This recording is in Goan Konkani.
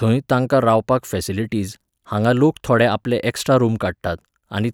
थंय तांकां रावपाक फॅसिलिटिझ, हांगा लोक थोडे आपले एक्स्ट्रा रूम काडटात, आनी